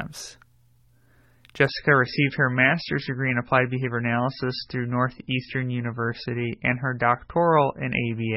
Jessica received her master's degree in applied behavior analysis through Northeastern University and her doctoral in ABA